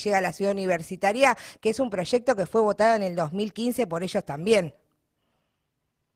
llega a la ciudad universitaria, que es un proyecto que fue votado en el 2015 por ellos también.